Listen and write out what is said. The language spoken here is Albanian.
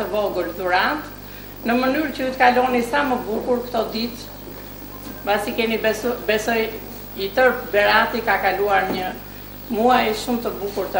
të vogër dhurat, në mënyrë që ju të kaloni sa më bukur këto ditë, basi keni besoj i tërë berati ka kaluar një muaj shumë të bukur të